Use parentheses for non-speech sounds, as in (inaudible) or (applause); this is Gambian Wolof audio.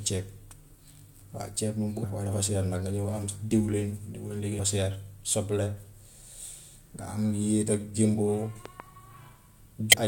ceeb. Waaw ceeb moom bugga ko waaye dafa seer nag, nga ñëw am diwlin, diwlin léegi seer, soble, (noise) nga am yéet ak jumbo, (noise)